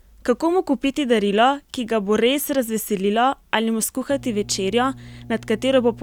Kako mu kupiti darilo, ki ga bo res razveselilo ali mu skuhati večerjo, nad katero bo